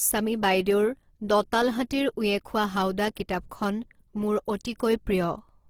গোস্বামী বাইদেউৰ, দঁতাল হাতীৰ উঁয়ে খোৱা হাওদা কিতাপখন মোৰ অতিকৈ প্ৰিয়।